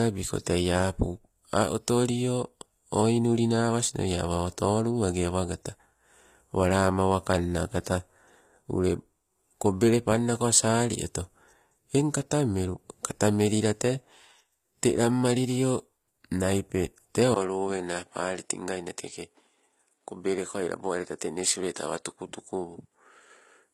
kobalalabiko teka tei apu ah atolio o inuli nawasno, awa oh tolulu awagata walama wakana akata ule kobele pannako sali oto, eng kata melu. Kata melila te, te lammalilio, naipe teo lowena paleti ngainna teke, kobelekoi labo aleta te nes uleta awa, tuku tukubu,